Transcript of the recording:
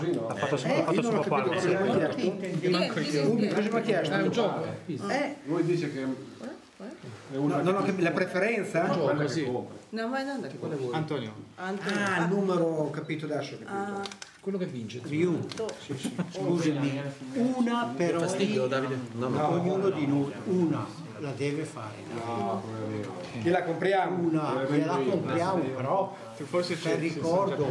Ha fatto il suo papà, eh, non si è chiesto. È un gioco. Eh. Lui dice che No, non ho la preferenza? No, quella così. No, ma non è quella vuoi. Antonio. Antonio. Ah, il numero capito adesso ho capito. Ah. Quello che vince. Triunfo. Sì, sì. Scusami. Una per ogni... Fastidio, Davide. No, no, ognuno di noi. Una la deve fare. No, sì. Che la compriamo? Una, che la compriamo io. però se fosse c'è cioè, il ricordo.